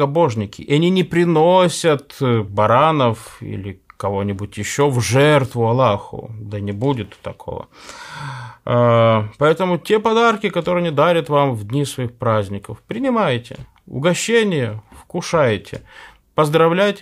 многобожники, и они не приносят баранов или кого-нибудь еще в жертву Аллаху. Да не будет такого. А, поэтому те подарки, которые они дарят вам в дни своих праздников, принимайте. Угощение вкушайте. Поздравлять